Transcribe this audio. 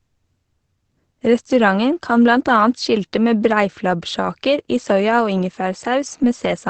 Restauranten kan blant annet skilte med breiflabbkjaker i soya- og ingefærsaus med